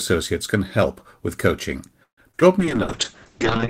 Associates can help with coaching. Drop me a note, guy